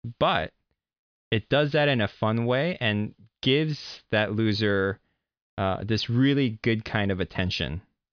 but it does that in a fun way and gives that loser uh, this really good kind of attention,